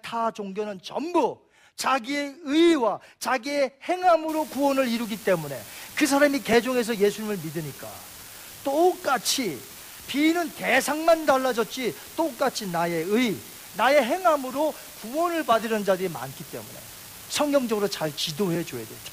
타 종교는 전부 자기의 의와 자기의 행함으로 구원을 이루기 때문에 그 사람이 개종해서 예수님을 믿으니까 똑같이 비는 대상만 달라졌지 똑같이 나의 의, 나의 행함으로 구원을 받으려는 자들이 많기 때문에 성경적으로 잘 지도해 줘야 돼요.